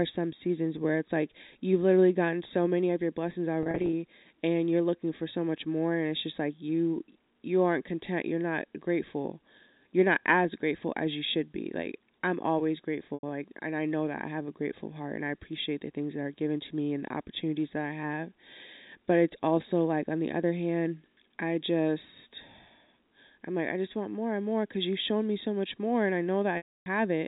some seasons where it's like you've literally gotten so many of your blessings already and you're looking for so much more and it's just like you you aren't content you're not grateful you're not as grateful as you should be like I'm always grateful. Like, and I know that I have a grateful heart and I appreciate the things that are given to me and the opportunities that I have. But it's also like, on the other hand, I just, I'm like, I just want more and more because you've shown me so much more and I know that have it